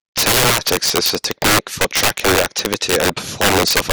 Telematics is a technique for tracking the activity and performance of a